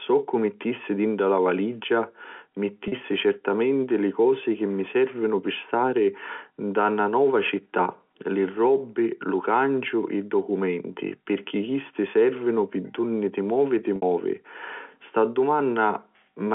Soccu mittissi dintra la valigia? Mittissi certamenti li cosi chi mi servinu pi stari nta na nova città. Li robbi, lu canciu, i documenti pirchì chisti servinu pi dunni ti movi ti movi. Sta dumanna mi